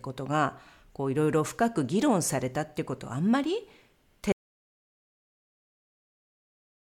ことがいろいろ深く議論されたってことはあんまりテ